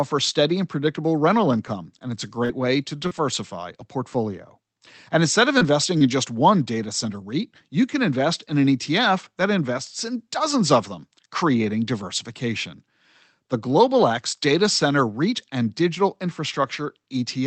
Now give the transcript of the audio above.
offer steady and predictable rental income, and it's a great way to diversify a portfolio. And instead of investing in just one data center REIT, you can invest in an ETF that invests in dozens of them, creating diversification. The Global X Data Center REIT and Digital Infrastructure ETF